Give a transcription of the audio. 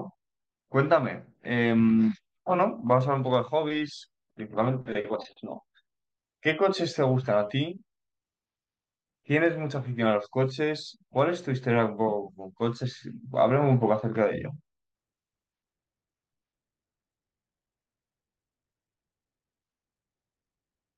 Cuéntame, em, bueno, vamos a hablar un poco de hobbies, principalmente de coches, ¿no? ¿Qué coches te gustan a ti? ¿Tienes mucha afición a los coches? ¿Cuál es tu historia un poco con coches? Háblame un poco acerca de ello.